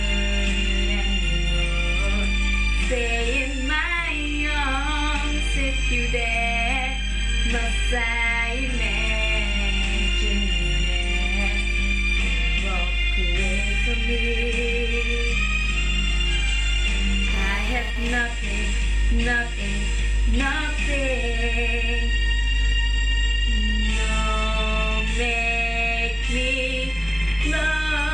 nothing, nothing. No, make me close